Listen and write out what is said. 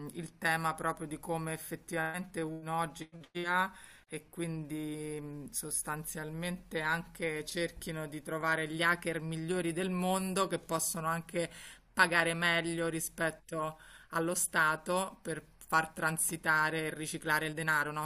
il tema proprio di come effettivamente uno oggi ha e quindi mh, sostanzialmente anche cerchino di trovare gli hacker migliori del mondo che possono anche pagare meglio rispetto allo Stato per far transitare e riciclare il denaro, no?